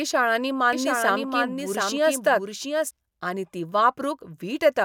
शाळांनी मान्नीं सामकीं बुरशीं आसतात आनी तीं वापरूंक वीट येता.